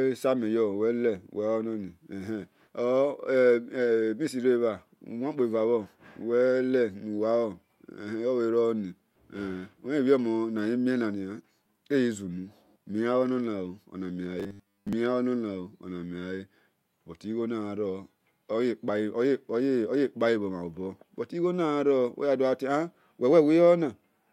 le owel ohe bhiyan lor awe ize rebha beans rebha nuwe le nuwa lor wel nen-nen ibhiomo nagi-mienna ejizunu miyan onona ona menyan le but igho nagha ro buti igho nai ro wedoti han uwe-we uwi onona